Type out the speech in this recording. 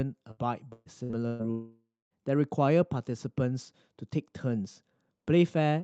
abide by similar rules that require participants to take turns play fair